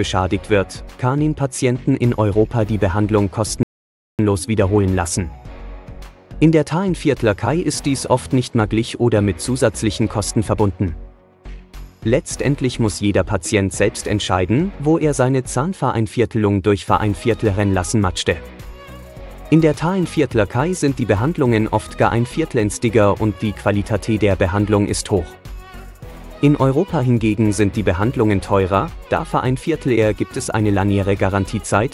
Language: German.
beschadigt wird, kann in Patienten in Europa die Behandlung kostenlos wiederholen lassen. In der Thalenviertlerkei ist dies oft nicht möglich oder mit zusätzlichen Kosten verbunden. Letztendlich muss jeder Patient selbst entscheiden, wo er seine Zahnvereinviertelung durch Vereinviertlerin lassen matschte. In der Thalenviertlerkei sind die Behandlungen oft gar einviertlenstiger und die Qualität der Behandlung ist hoch. In Europa hingegen sind die Behandlungen teurer, da für ein Viertel eher gibt es eine langjährige Garantiezeit